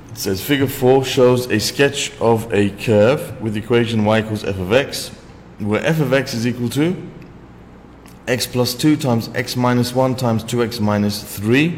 it says figure 4 shows a sketch of a curve with the equation y equals f of x, where f of x is equal to x plus 2 times x minus 1 times 2x minus 3.